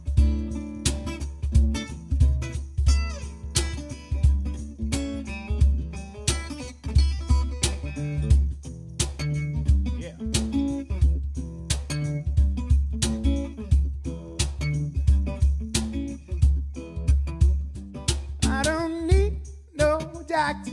doctor